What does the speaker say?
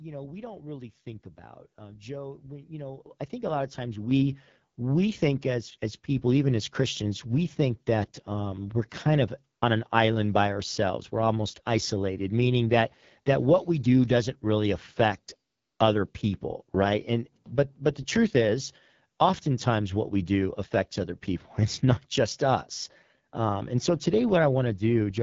you know, we don't really think about. Uh, Joe, when, you know, I think a lot of times we we think as as people, even as Christians, we think that um, we're kind of on an island by ourselves. We're almost isolated, meaning that that what we do doesn't really affect other people, right? And but but the truth is, oftentimes what we do affects other people. It's not just us. Um, and so today, what I want to do, Joe,